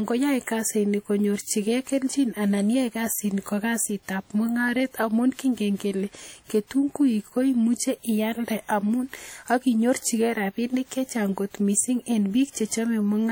koyoei kasini konyorchigei kelchin anan yoei kasini ko kasitab mung'aret amun kingen kele ketunguik ko imuchei iyalde amun akonyorchigei rabinik chechang' kot mising' eng' biik chechomei